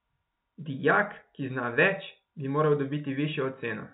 Dijak, ki zna več, bi moral dobiti višjo oceno.